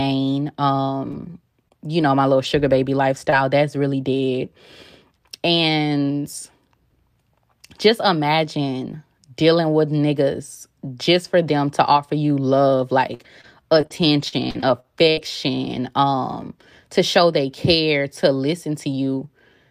gain. Um, you know, my little sugar baby lifestyle, that's really dead. And just imagine dealing with niggas just for them to offer you love, like attention, affection, um, to show they care, to listen to you.